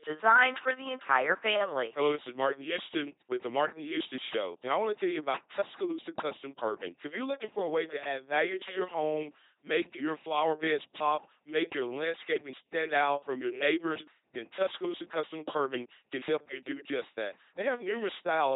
designed for the entire family. Hello, this is Martin Houston with The Martin Houston Show, and I want to tell you about Tuscaloosa Custom Curbing. If you're looking for a way to add value to your home, make your flower beds pop, make your landscaping stand out from your neighbors, then Tuscaloosa Custom Curbing can help you do just that. They have numerous styles,